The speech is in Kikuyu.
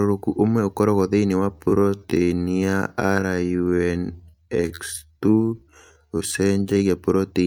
ũmwe ũkoragwo thĩinĩ wa proteini ya RUNX2 ũcenjagia proteini